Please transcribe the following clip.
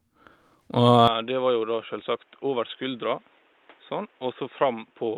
Og det var jo da sjølsagt over skuldra, sånn, og så fram på